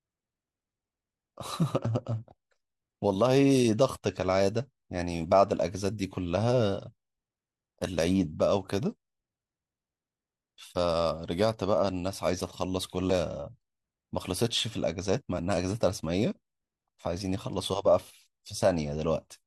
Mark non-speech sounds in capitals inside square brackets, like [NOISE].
[LAUGHS] والله ضغط كالعادة يعني بعد الاجازات دي كلها العيد بقى وكده فرجعت بقى الناس عايزة تخلص كل حاجة ما خلصتش في الاجازات مع انها اجازات رسمية فعايزين يخلصوها بقى في في ثانية دلوقتي